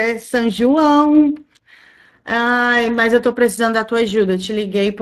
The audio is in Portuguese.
é São João. Ai, mas eu tô precisando da tua ajuda. Eu te liguei